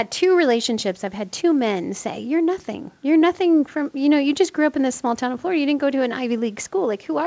two relationships. I've had two men say, You're nothing. You're nothing from, you know, you just grew up in this small town in Florida. You didn't go to an Ivy League school. Like, who are